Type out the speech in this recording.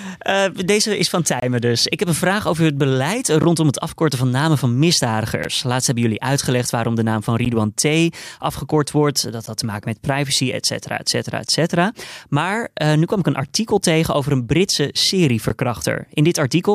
Eh, deze is van Tijmen dus. Ik heb een vraag over het beleid rondom het afkorten van namen van misdadigers. Laatst hebben jullie uitgelegd waarom de naam van Ridwan T. afgekort wordt. Dat had te maken met privacy, et cetera, et cetera, et cetera. Maar eh, nu kwam ik een artikel tegen over een Britse serieverkrachter. In dit artikel